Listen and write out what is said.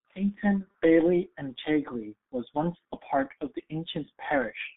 Aighton, Bailey and Chaigley was once a part of the ancient parish